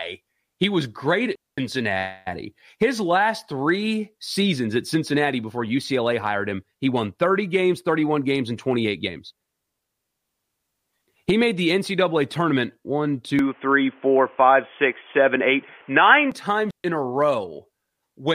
He was great at Cincinnati. His last three seasons at Cincinnati before UCLA hired him, he won 30 games, 31 games, and 28 games. He made the NCAA tournament one, two, three, four, five, six, seven, eight, nine times in a row when